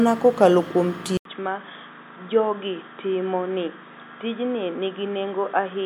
kokalo kuom tich ma jogi timoni, tijni nigi nengo ahinya